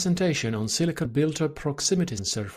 presentation on silicon built a proximity sensor